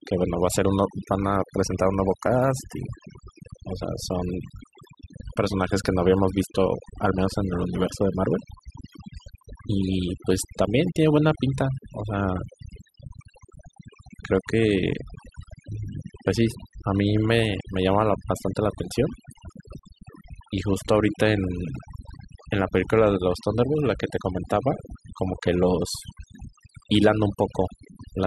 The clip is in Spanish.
que bueno, va a ser uno, van a presentar un nuevo cast y, o sea, son personajes que no habíamos visto, al menos en el universo de Marvel. Y pues también tiene buena pinta, o sea, creo que, mm, pues sí, a mí me, me llama la- bastante la atención. Y justo ahorita en, en la película de los Thunderbolts, la que te comentaba, como que los hilan un poco las